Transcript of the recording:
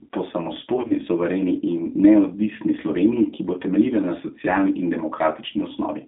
po samostojni, suvereni in neodvisni Sloveniji, ki bo temeljila na socialni in demokratični osnovi.